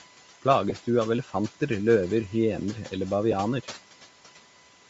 Plages du av elefanter, løver, hyener eller bavianer?